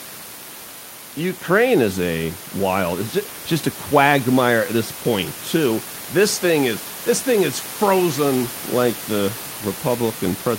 Ukraine is a wild. It's just a quagmire at this point too. This thing is this thing is frozen like the Republican